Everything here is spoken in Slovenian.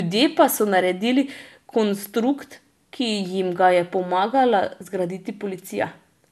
Ljudje pa so naredili konstrukt, ki jim ga je pomagala zgraditi policija,